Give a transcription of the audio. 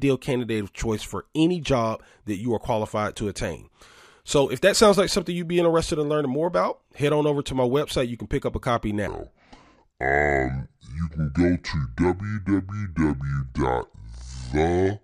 candidate of choice for any job that you are qualified to attain. So, if that sounds like something you'd be interested in learning more about, head on over to my website. You can pick up a copy now. Um, you can go to